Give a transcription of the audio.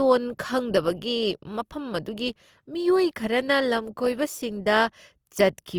ꯂꯣꯟ ꯈꯪꯗꯕꯒꯤ ꯃꯐꯝ ꯑꯗꯨꯒꯤ ꯃꯤꯑꯣꯏ ꯈꯔꯅ ꯂꯝꯀꯣꯏꯕꯁꯤꯡꯗ ꯆꯠꯈꯤꯕ